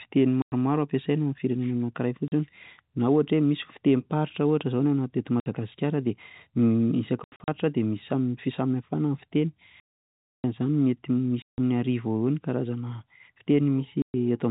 fiteny maromaro ampiasaina ao amin'ny firenena anakiray fotsiny, na ohatra hoe fitenim-paritra ohatra zao ny teto Madagasikara de isakiny faritra de misy sam- fahasamihafana amin'ny fiteny, dikanzay mety misy eo amin'ny arivo eoeo ny fiteny misy eto